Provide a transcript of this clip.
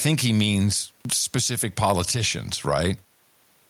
think he means specific politicians, right?